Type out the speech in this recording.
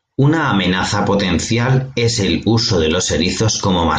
Una amenaza potencial es el uso de los erizos como